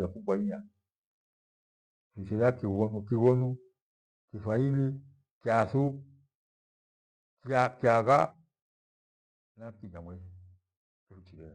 ya pughwa inya, kuchelea Kighonu, Kithwahili, Kyathu, Kyagha na Kinyamwethi.